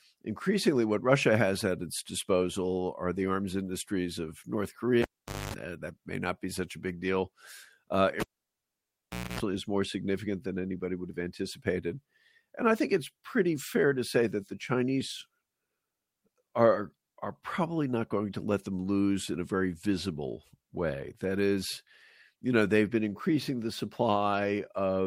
increasingly what Russia has at its disposal are the arms industries of North Korea. that may not be such a big deal. Uh, unfortunately is more significant than anybody would have anticipated. And I think it's pretty fair to say that the Chinese are are probably not going to let them lose in a very visible way. That is, you know, they've been increasing the supply of